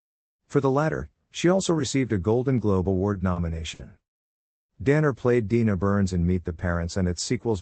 For the latter, she also received a Golden Globe Award nomination. Danner played Dina Byrnes in Meet the Parents and its sequels